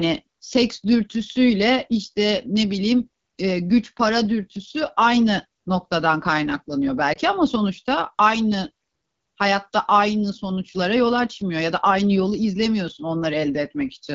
seks dürtüsüyle işte ne bileyim e, güç para dürtüsü aynı noktadan kaynaklanıyor belki ama sonuçta aynı hayatta aynı sonuçlara yol açmıyor ya da aynı yolu izlemiyorsun onları elde etmek için.